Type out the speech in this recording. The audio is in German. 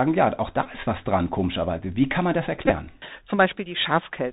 ja, auch da ist was dran, komischerweise. Wie kann man das erklären? Zum Beispiel die Schafskälte